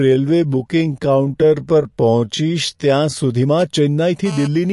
railway booking counter પર પહોંચીશ ત્યાં સુધીમાં ચેન્નઈથી દિલ્હીની